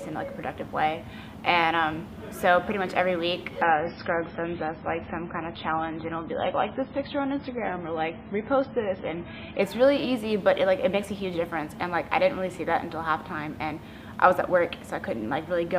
in like a productive way, and um, so pretty much every week, uh, Scruggs sends us like some kind of challenge, and it'll be like like this picture on Instagram or like repost this, and it's really easy, but it like it makes a huge difference, and like I didn't really see that until halftime, and I was at work, so I couldn't like really go